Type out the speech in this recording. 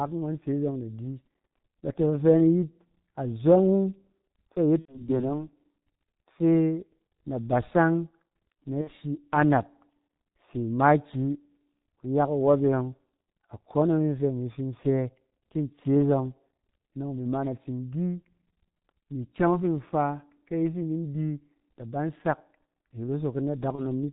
ki ngɔn tse zɔng da di, ba tɛ ba fɛ ni yit, azɔng wu fɛ a yet ɔng, fɛ nabasang nɛ ashi anap se makiyi, kuyak iwɔp e yɔng. Akɔne wu fi imi fin sɛ ki in tse zɔng, nɔng imi ma na tsi di, ni ikyɛng ɔng fin in fa, ke iyisi min di, da ban sak i rosok in na adakunom ni